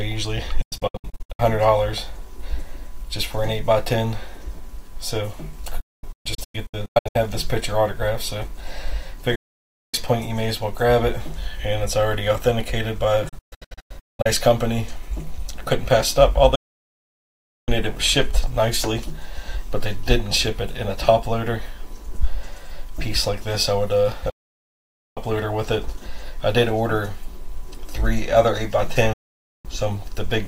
usually is about hundred dollars just for an eight by ten. So just to get the I didn't have this picture autograph, so figure point you may as well grab it. And it's already authenticated by a nice company. Couldn't pass it up, although it was shipped nicely but they didn't ship it in a top loader. Piece like this, I would uh, loader with it. I did order three other 8x10s, some the Big